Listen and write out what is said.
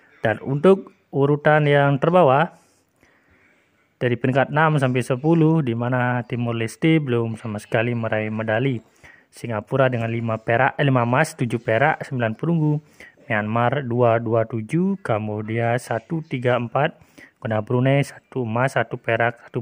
Dan untuk urutan yang terbawah dari peringkat 6 sampai 10 di mana Timor Leste belum sama sekali meraih medali. Singapura dengan 5 perak, eh, 5 emas, 7 perak, 9 perunggu. Myanmar 227, Kambodia 134, Benar Brunei 1 emas, 1 perak, 1